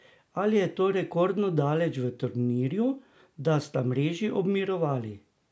Ali je to rekordno daleč v turnirju, da sta mreži obmirovali?